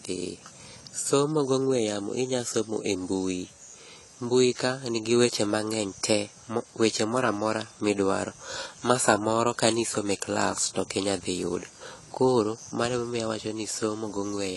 midhi. Somo gong'ue yamo inyalo somo e mbui. Mbui kae nigi weche mang'eny tee mok weche moro amora midwaro, ma samoro ka nisomo e klas to okinyal dhi yudo. Koro mano ema omiyo awacho ni somo gong'ue